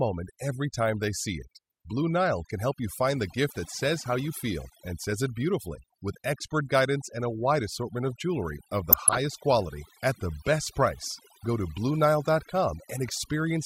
moment every time they see it. Blue Nile can help you find the gift that says how you feel and says it beautifully with expert guidance and a wide assortment of jewelry of the highest quality at the best price. Go to BlueNile.com and experience